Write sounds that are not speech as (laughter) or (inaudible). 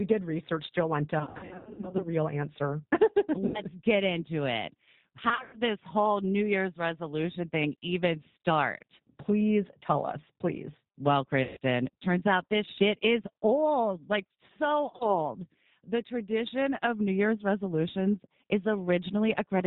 did research, Jolenta. I know you know the real answer. (laughs) Let's get into it. How did this whole New Year's resolution thing even start? Please tell us, please. Well, Kristen, turns out this shit is old, like so old. The tradition of New Year's resolutions is originally accredited